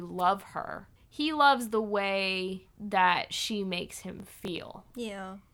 love her he loves the way that she makes him feel yeah